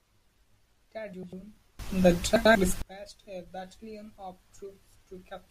That June, the Derg dispatched a battalion of troops to capture